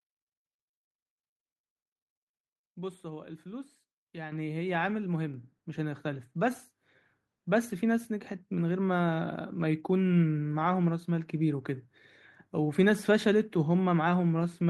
بص هو الفلوس يعني هي عامل مهم مش هنختلف بس بس في ناس نجحت من غير ما ما يكون معاهم راس مال كبير وكده وفي ناس فشلت وهم معاهم راس